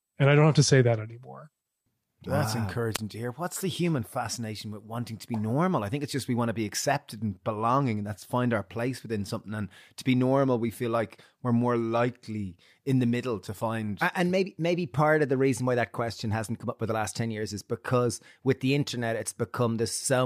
And I don't have to say that anymore. Wow. That's encouraging to hear. What's the human fascination with wanting to be normal? I think it's just we want to be accepted and belonging, and that's find our place within something. And to be normal, we feel like we're more likely in the middle to find. And maybe maybe part of the reason why that question hasn't come up for the last ten years is because with the internet, it's become there's so